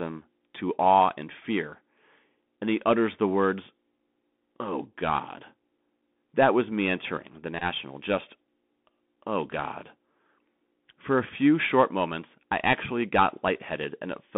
to awe and fear, and he utters the words, Oh God. That was me entering the National just Oh, God. For a few short moments, I actually got lightheaded and it felt